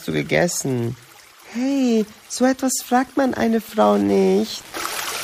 du gegessen? Hey, so etwas fragt man eine Frau nicht.